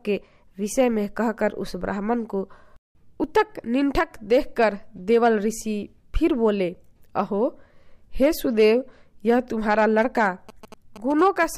के विषय में कहकर उस ब्राह्मण को उतक निंठक देखकर देवल ऋषि फिर बोले अहो हे सुदेव यह तुम्हारा लड़का गुणों का